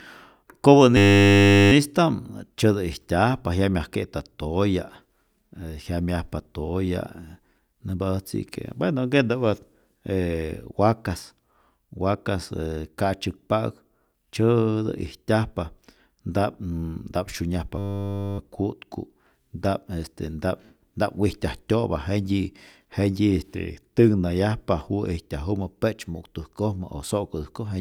Kopänista'p tzyätä ijtyajpa, jyamyajke'ta toya', e jyamyajpa toya, nämpa äjtzi que bueno nkentä'u'at je wakas, wakas e ka'tzyäkpa'äk tzyääátä ijtyajpa nta't nta'p syunyajpa ku'tku, nta'p este nta'p nta'p wijtyajtyo'pa, jentyi jentyi este tänhnayajpa juwä ijtyajumä pe'tzymuktäjkojmä o so'kotäjkojmä